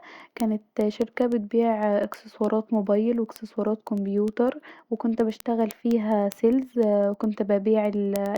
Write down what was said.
كانت شركه بتبيع اكسسورات موبايلي واكسسوارات كمبيوتر وكنت بشتغل فيها سيلز كنت بيبع